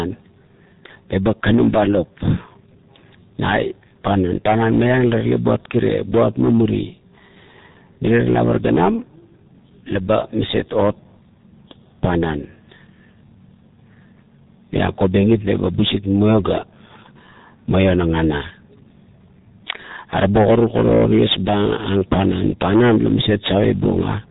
eba kakanim ba lop na panan. Panan maiang la tale buat kire buat mumuri, mirie lap ara ganam la ba maet ot panan maiang kobengip me ba busit muiong ga meanang ana. Arabo karuk ara o ties ba ang panan, panan la maset save buong a,